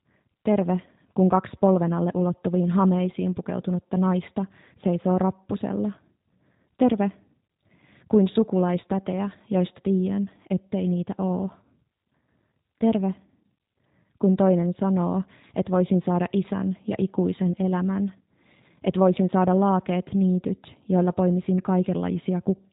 terve, kun kaksi polven alle ulottuviin hameisiin pukeutunutta naista seisoo rappusella. Terve, kuin sukulaistätejä, joista tiedän, ettei niitä oo. Terve, kun toinen sanoo, että voisin saada isän ja ikuisen elämän, että voisin saada laakeet niityt, joilla poimisin kaikenlaisia kukkia